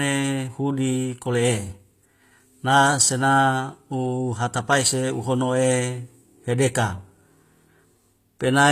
hudi kole'ehe nasena uhatapaese uhono'e hedeka. penaya